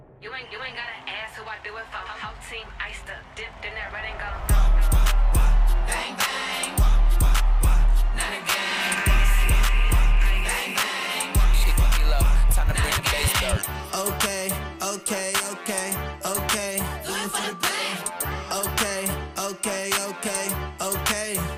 ain't, you ain't gotta ask who I do it for. Whole team iced up, dipped in that red and gold. Bang, bang. Okay, okay, okay, okay. Looking for the bang. Okay okay, okay.